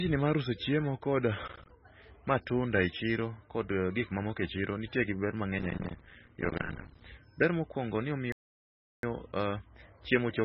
Tijni mar uso chiemo kod matunda e chiro kod gik mamoko e chiro nitie ber mang'eny ahinya e oganda. Ber mokuongo ni omiyo chiemo chopo